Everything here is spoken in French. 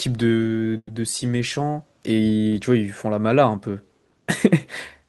équipe de, de six méchants et tu vois, ils font la mala un peu.